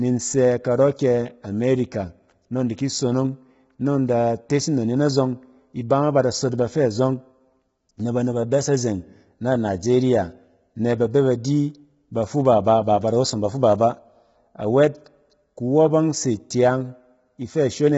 nin sɛ karɔ ke amerika, in di sonong nin tes ninon hom azɔng, ba ma ba sot bafɛ azɔng, ne ba ne ba bes azeng na nijeriya na ba bɛ ba di bafuba bɛ, ba bada wosong ba anɛt kuwɔp yɔng se tyang ifi ashone